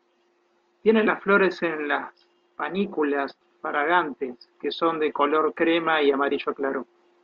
Tiene las flores en panículas fragantes que son de color crema a amarillo claro.